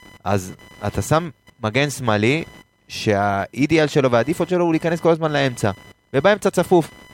אז אתה שם מגן שמאלי, שהאידיאל שלו והדיפולט שלו הוא להיכנס כל הזמן לאמצע, ובאמצע צפוף.